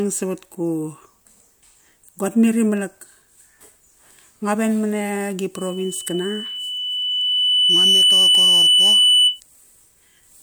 savat gu, guat meri ma lak. Ngua ven mani agia province kana, ngua met toqorko roqorko,